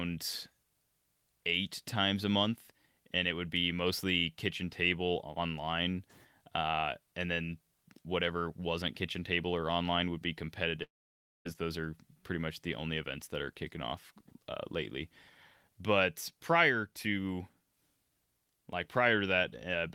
eight times a month, and it would be mostly kitchen table online, uh, and then whatever wasn't kitchen table or online would be competitive because those are pretty much the only events that are kicking off uh, lately. But prior to like prior to that, uh,